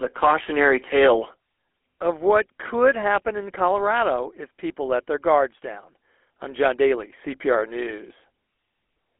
a cautionary tale of what could happen in Colorado if people let their guards down. I'm John Daley, CPR News.